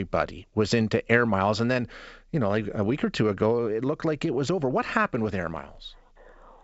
everybody was into air miles, and then, you know, like a week or two ago, it looked like it was over. What happened with air miles?